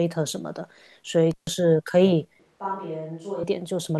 什么的，所以是可以帮别人做一点，就什么